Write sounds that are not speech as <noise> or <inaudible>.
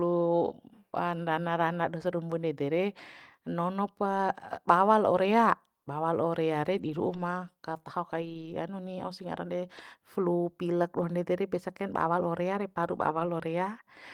flu <unintelligible> rana doho sarumbu ndede re nono pa <hesitation> bawa la'o rea, bawa la'o rea re di ru'u ma kataho kai hanu ni ausi ngaran re flu pilek doho ndede re biasa kain bawa la'o rea re paru bawa la'o rea